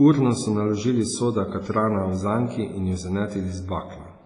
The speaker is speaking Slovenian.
Urno so naložili soda katrana v zanki in ju zanetili z baklo.